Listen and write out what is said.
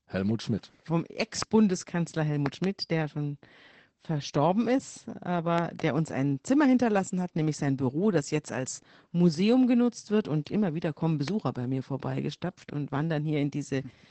Helmut Schmidt. Vom Ex-Bundeskanzler Helmut Schmidt, der schon verstorben ist, aber der uns ein Zimmer hinterlassen hat, nämlich sein Büro, das jetzt als Museum genutzt wird und immer wieder kommen Besucher bei mir vorbeigestapft und wandern hier in diese